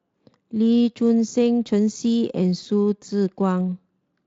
Lee Choon Seng Shen Xi and Hsu Tse Kwang